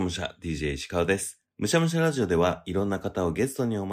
むしゃ、DJ 石川です。むしゃむしゃラジオでは、いろんな方をゲストにお招